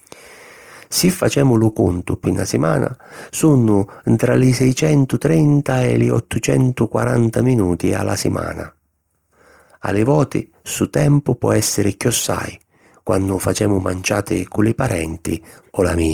Si facemu lu cuntu pi na simana sunnu ntra li seicentu trenta e li ottucentu quaranta minuti a la simana. A li voti ssu tempu po èssiri chiossai quannu facemu manciati cu li parenti o l'amici.